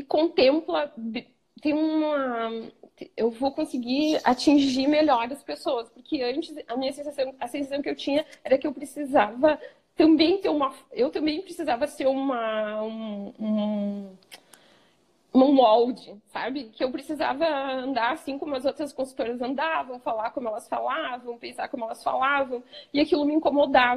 contempla tem uma eu vou conseguir atingir melhor as pessoas, porque antes a minha sensação, a sensação que eu tinha era que eu precisava também ter uma, eu também precisava ser uma um, um, um molde, sabe? Que eu precisava andar assim como as outras consultoras andavam, falar como elas falavam, pensar como elas falavam, e aquilo me incomodava.